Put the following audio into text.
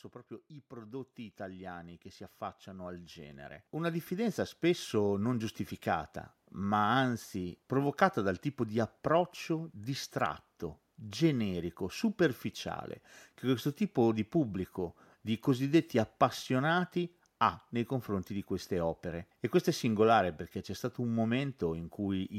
proprio i prodotti italiani che si affacciano al genere. Una diffidenza spesso non giustificata, ma anzi provocata dal tipo di approccio distratto generico, superficiale che questo tipo di pubblico, di cosiddetti appassionati, ha nei confronti di queste opere. E questo è singolare perché c'è stato un momento in cui